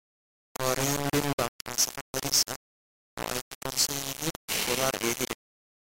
Korean Bimbap waa saxan bariis ah oo ay ku korsan yihiin khudaar iyo hilib.